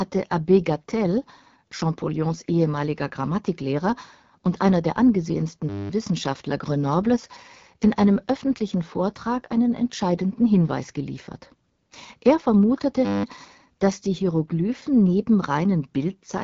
hatte Abbé Gattel, Champollions ehemaliger Grammatiklehrer und einer der angesehensten Wissenschaftler Grenobles, in einem öffentlichen Vortrag einen entscheidenden Hinweis geliefert. Er vermutete, dass die Hieroglyphen neben reinen Bildzeichen,